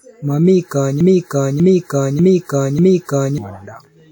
Momi kanyoiset ngwanindo.